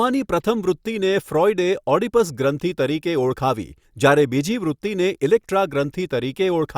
આમાની પ્રથમ વૃત્તિને ફ્રૉઈડે ઑડિપસ ગ્રંથિ તરીકે ઓળખાવી જ્યારે બીજી વૃત્તિને ઇલેક્ટ્રા ગ્રંથિ તરીકે